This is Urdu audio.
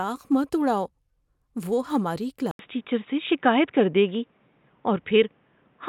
مت اڑاؤ۔ وہ ہماری کلاس ٹیچر سے شکایت کر دے گی اور پھر